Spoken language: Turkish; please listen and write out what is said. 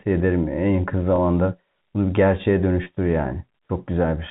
ederim. En kısa zamanda bunu bir gerçeğe dönüştür yani. Çok güzel bir